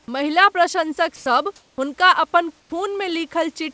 महिला प्रशँसकसभ हुनका अपन खूनमे लिखल